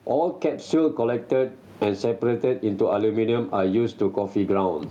all capsule collected are separated into aluminium and used to coffee ground